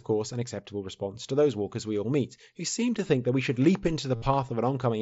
course, an acceptable response to those walkers we all meet, who seem to think that we should leap into the path of an oncoming